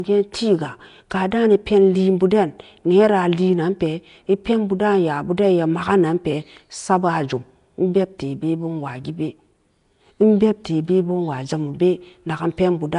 veentiga kada'anni penlienbuden neera lien-nanpe epenbudeen yabu den eya maganempe sabajum en-bebtebe-bo nwa gibe enbebtebebo nwa jamobe nagan penbu